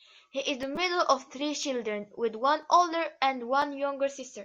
He is the middle of three children with one older and one younger sister.